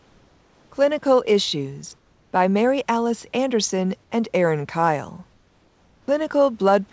Clinical Issues by Mary Alice Anderson and Erin Kyle. Clinical Blood